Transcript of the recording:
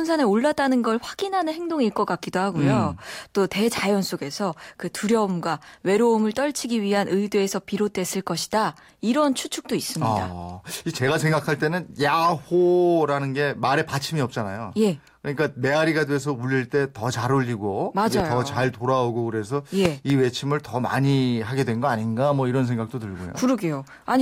산에 올랐다는 걸 확인하는 행동일 것 같기도 하고요. 음. 또 대자연 속에서 그 두려움과 외로움을 떨치기 위한 의도에서 비롯됐을 것이다. 이런 추측도 있습니다. 어, 제가 생각할 때는 야호라는 게 말에 받침이 없잖아요. 예. 그러니까 메아리가 돼서 울릴 때 더 잘 울리고 더 잘 돌아오고 그래서 예. 이 외침을 더 많이 하게 된 거 아닌가 뭐 이런 생각도 들고요. 그러게요. 아니